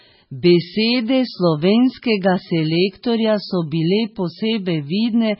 Besede slovenskega selektorja so bile posebej vidne